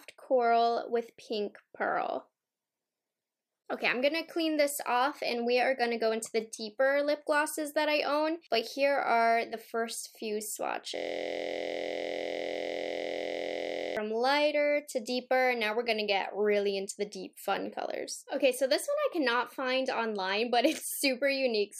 coral with pink pearl. Okay, I'm gonna clean this off and we are gonna go into the deeper lip glosses that I own, but here are the first few swatches. from lighter to deeper, and now we're gonna get really into the deep fun colors. Okay, so this one I cannot find online, but it's super unique, so